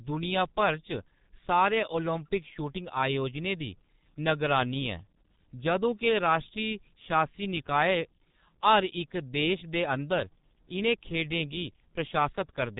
दुनिया भर च सारे ओलंपिक शूटिंग आयोजनें दी नगरानी ऐ, जदूं के राश्ट्री शासी निकाय हर इक देश दे अंदर इʼनें खेढें गी प्रशासत करदे